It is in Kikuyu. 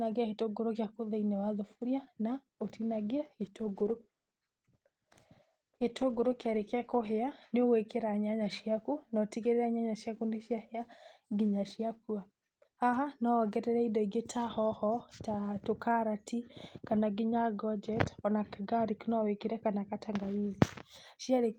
ũtinangie gĩtũngũrũ thĩinĩ wa thaburia na ũtinangie gĩtũngũrũ. Gĩtũngũrũ kĩarĩkia kũhĩa nĩ ũgwĩkĩra nyanya ciaku na ũtigĩrĩre nyanya ciaku nĩ cia hĩa nginya ciakua, haha no wongerere indo ingĩ ta hoho na tũtakarati ona kana ngonjeti ona kana ngarĩki ona kana gatangawizi, ciarĩkia